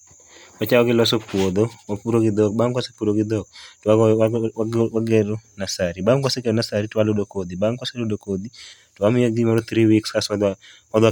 Achako gi loso puodho wapuro gi dhok, bang' ka wase puro gi dhok to wagero nursery bang' ka wasegero nursery to waludo kodhi bang' ka wase ludo kodhi to wamiye gimoro three weeks kaeto wadhi